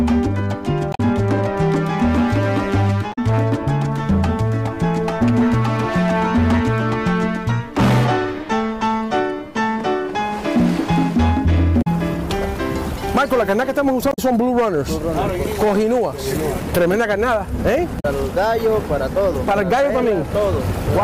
Marco, la carnada que estamos usando son Blue Runners, cojinúas. Tremenda carnada, ¿eh? para los gallos, para todo. ¿Para, el gallo también? Todo.